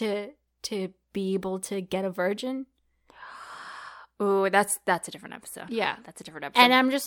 to to be able to get a virgin. Oh, that's that's a different episode. Yeah, that's a different episode. And I'm just